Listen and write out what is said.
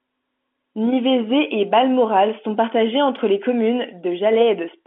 Nivezé et Balmoral sont partagés entre les communes de Jalhay et de Spa.